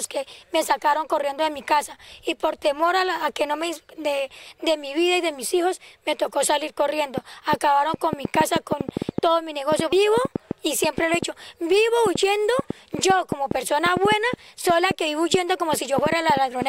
que me sacaron corriendo de mi casa y por temor a, que no me de, de, mi vida y de mis hijos me tocó salir corriendo, acabaron con mi casa, con todo mi negocio vivo y siempre lo he dicho, vivo huyendo yo como persona buena, sola que vivo huyendo como si yo fuera la ladrona